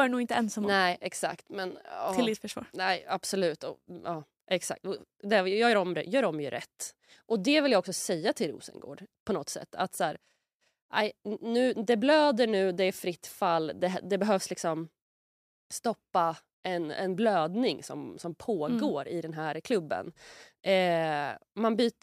det nog inte ensam om. Nej exakt. Men, åh, Till ditt försvar. Nej absolut. Och, åh, exakt. Det, gör, om, gör om ju rätt. Och det vill jag också säga till Rosengård på något sätt. Att så här, nu, det blöder nu, det är fritt fall, det, det behövs liksom stoppa en, en blödning som, som pågår mm. i den här klubben. Eh, man byter